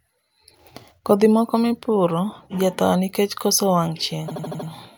Kodhi moko mipuro jathoo nikeche koso wang' chieng'